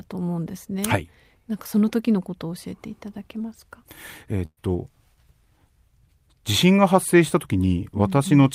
と思うんですね。はい、なんかその時のことを教えていただけますか。えー、っと地震が発生した時に私の